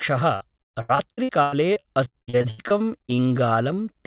रात्रिकाले अत्यधिकम् इङ्गालं